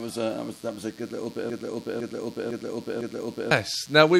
was a that was that was a good little bit of Yes. Now we've